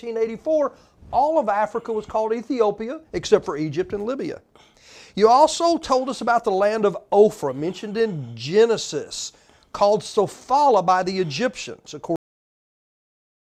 1884, all of Africa was called Ethiopia except for Egypt and Libya. You also told us about the land of Ophir, mentioned in Genesis, called Sofala by the Egyptians, according